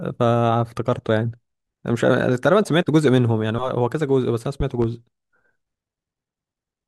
فافتكرته يعني أنا مش تقريبا سمعت جزء منهم يعني هو هو كذا جزء بس انا سمعت جزء